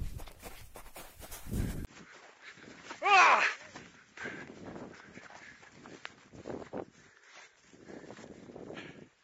Ah!